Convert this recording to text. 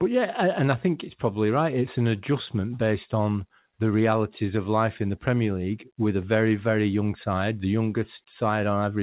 but yeah, and I think it's probably right. It's an adjustment based on the realities of life in the Premier League with a very, very young side, the youngest side on average